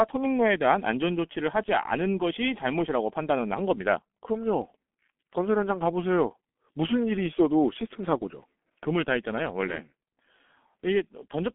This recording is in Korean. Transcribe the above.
통행로에 대한 안전 조치를 하지 않은 것이 잘못이라고 판단을 한 겁니다. 그럼요. 건설 현장 가보세요. 무슨 일이 있어도 시스템 사고죠. 금을 다 있잖아요, 원래. 음. 이게 던졌다고